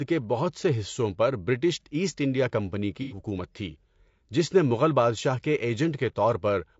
کے بہت سے حصوں پر برٹش ایسٹ انڈیا کمپنی کی حکومت تھی، جس نے مغل بادشاہ کے ایجنٹ کے طور پر